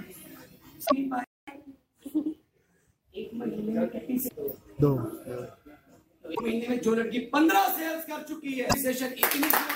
नहीं पाए एक महीने में कितनी दो तो महीने में जो लड़की पंद्रह सेल्स कर चुकी है एप्रिसिएशन इतनी